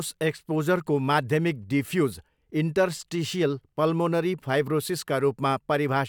एक्सपोजरको माध्यमिक diffuse interstitial pulmonary फाइब्रोसिसका रूपमा परिभाषित